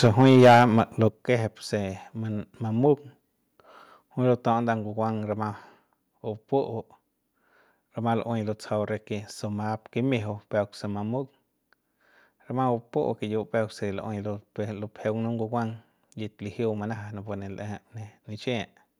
jui ya ma bukejep se ma mamung jui lutaꞌau nda ngukuang rama bupuꞌu rama luꞌuei lutsajau re kimi sumap kimijiu peuk se mamung rama bupuꞌu kiyiu peuk se luꞌuei lutujue lupejeung napu ngukuang yit lijiu manaja napune leꞌje ne nichie